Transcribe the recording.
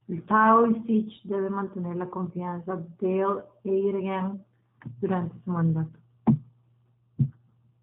El Taoiseach debe mantener la confianza de la Dáil Éireann durante su mandato.